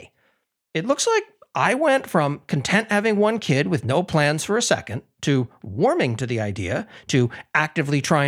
It looks like I went from content having one kid with no plans for a second, to warming to the idea, to actively trying